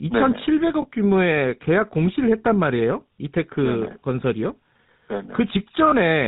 2,700억 규모의 계약 공시를 했단 말이에요. 이테크 네네. 건설이요. 네네. 네. 그 직전에